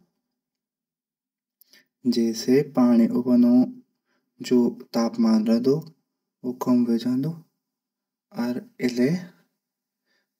जैसे पाणी उबलणा तापमान हूदू ऊ कम ह्वे जांदू अर इले इले